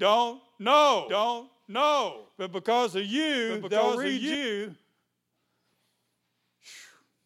don't know. But because of you, they'll read you